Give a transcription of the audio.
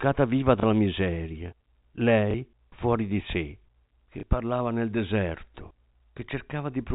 viva dalla miseria, lei fuori di sé, che parlava nel deserto, che cercava di